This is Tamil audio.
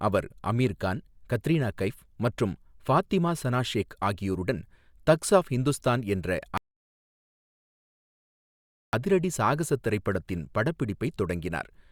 அவர் அமீர்கான், கத்ரீனா கைஃப் மற்றும் பாத்திமா சனா ஷேக் ஆகியோருடன் தக்ஸ் ஆஃப் ஹிந்துஸ்தான் என்ற அதிரடி சாகச திரைப்படத்தின் படப்பிடிப்பை தொடங்கினார்